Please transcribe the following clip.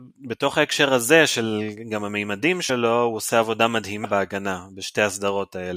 שבתוך ההקשר הזה של גם המימדים שלו, הוא עושה עבודה מדהימה בהגנה, בשתי הסדרות האלה.